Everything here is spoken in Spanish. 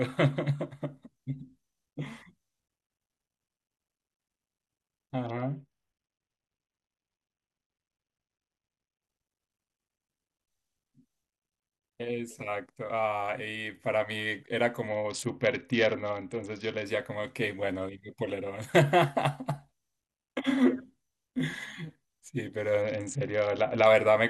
Ajá. Exacto. Ah, y para mí era como súper tierno. Entonces yo le decía como, ok, bueno, dime polerón. Sí, pero en serio, la, la verdad me,